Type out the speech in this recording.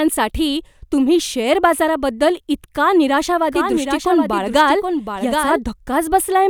महिन्यांसाठी तुम्ही शेअर बाजाराबद्दल इतका निराशावादी दृष्टिकोन बाळगाल याचा धक्काच बसलाय